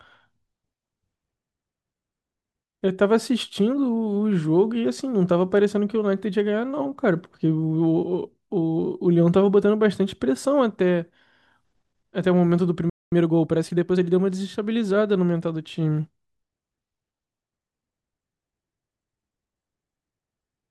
Eu tava assistindo o, o jogo e assim, não tava parecendo que o United ia ganhar, não, cara, porque o, o, o Lyon tava botando bastante pressão até, até o momento do primeiro gol. Parece que depois ele deu uma desestabilizada no mental do time.